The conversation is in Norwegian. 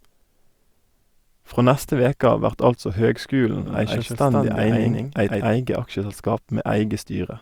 Frå neste veke av vert altså høgskulen ei sjølvstendig eining, eit eige aksjeselskap med eige styre.